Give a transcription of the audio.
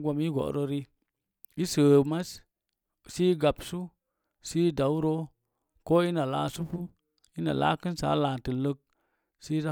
p gbami i go'ro ri i səə maz se gansu sə dauro ko̱o̱ ina laasəpu ina lakinsa ar laatirrə sə i zaa